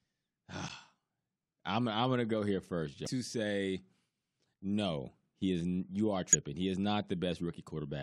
I'm I'm going to go here first, Joe. to say no. He is you are tripping. He is not the best rookie quarterback,